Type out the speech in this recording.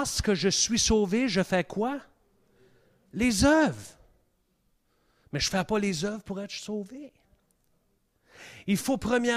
que je suis sauvé, je fais quoi? Les œuvres. Mais je ne fais pas les œuvres pour être sauvé. Il faut premièrement,